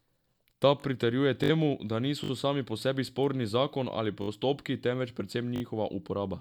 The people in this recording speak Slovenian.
Ta pritrjuje temu, da niso sami po sebi sporni zakon ali postopki, temveč predvsem njihova uporaba.